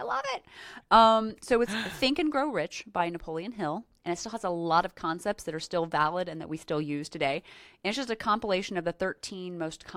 love it. Um, so it's Think and Grow Rich by Napoleon Hill. And it still has a lot of concepts that are still valid and that we still use today. And it's just a compilation of the 13 most